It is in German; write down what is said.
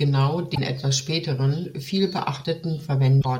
genau den etwas späteren, viel beachteten Verwendungen